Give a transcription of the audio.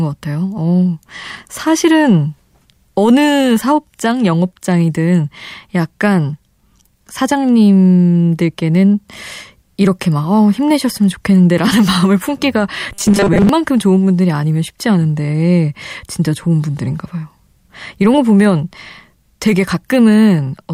것 같아요. 어, 사실은 어느 사업장, 영업장이든 약간 사장님들께는 이렇게 막, 어, 힘내셨으면 좋겠는데 라는 마음을 품기가 진짜 웬만큼 좋은 분들이 아니면 쉽지 않은데, 진짜 좋은 분들인가 봐요. 이런 거 보면 되게 가끔은